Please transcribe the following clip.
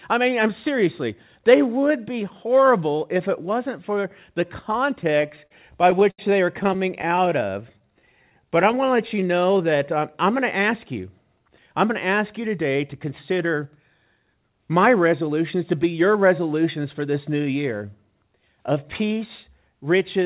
I mean, I'm seriously, they would be horrible if it wasn't for the context by which they are coming out of. But I want to let you know that um, I'm going to ask you, I'm going to ask you today to consider my resolutions to be your resolutions for this new year of peace, riches,